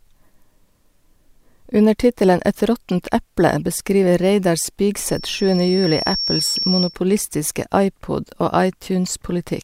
Under tittelen "Et råttent eple" beskriver Reidar Spigseth 7. juli Apples monopolistiske iPod- og iTunes-politikk.